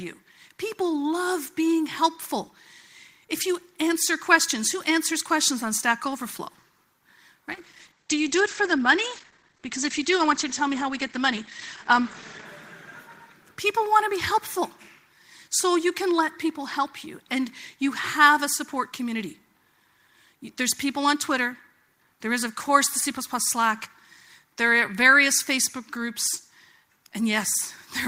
you, people love being helpful. If you answer questions, who answers questions on Stack Overflow? Right? Do you do it for the money? Because if you do, I want you to tell me how we get the money. Um, People want to be helpful. So you can let people help you, and you have a support community. There's people on Twitter. There is, of course, the C Slack. There are various Facebook groups. And yes, there